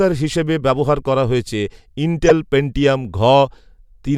হিসেবে ব্যবহার করা হয়েছে ইন্টেল পেন্টিয়াম ঘ তিন